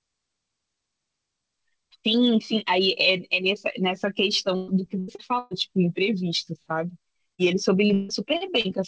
Sim, sim. Aí é, é nessa, nessa questão do que você falou, tipo, imprevisto, sabe? E ele soube lidar super bem com